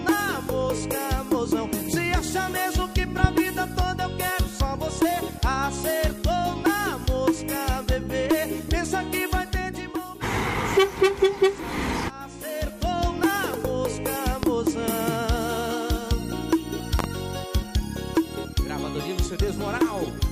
Danilo CDs Moral